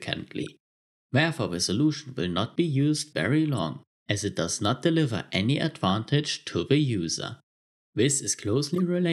significantly. Therefore, the solution will not be used very long, as it does not deliver any advantage to the user. This is closely related